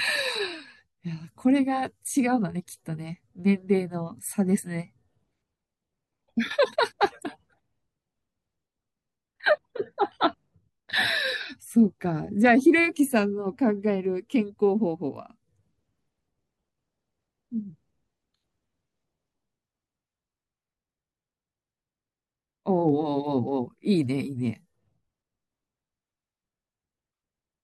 いや、これが違うのね、きっとね。年齢の差ですね。そうか。じゃあ、ひろゆきさんの考える健康方法はうんおうおうおうおう、いいね、いいね。